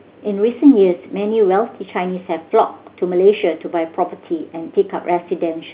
in recent years many wealthy Chinese have flocked to Malaysia to buy property and take up